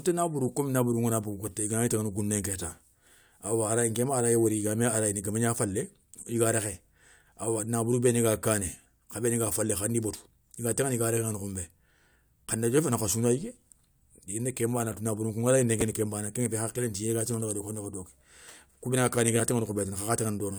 nti nabourou comme nabouro ngana bogou i ganagni taŋana gounéŋa kéta. awa nké ma arayé wori i ga mé arayini geumagna falé yiga rékhé. Awa nabourou béni ga kané, kha béni ga kané, kha béni ga falé khandi botou i ga taŋana yiga rékheŋa nokhounbé, khanda diofé no khassou na yigué, na ken bana tou nabouroun kou ŋarayindé nz ken bana kengafé hakhilén tiya i ga tini won daga dokké, won daga doké, kou béni ga kané i gana taŋa nokhou bé i na kha kha taŋandini dono